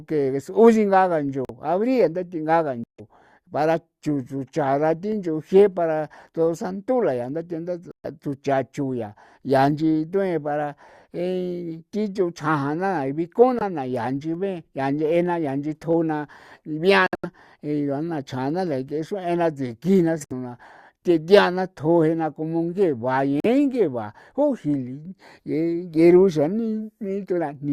Porque u singa kanchioo abriil te tenga nchon para cho chaa ra ti cho jie para todo santu ya la tu'cha cho yaa 'ia nchi tue para thi cho'cha jaa na bikuna'a na inchin veez yaa nchee na yaa nchi tjona bia ja'a na chaa na para tsikin na ti thiana tjo como nge bañee ba nge ba ngee ngeruxra ni thuraj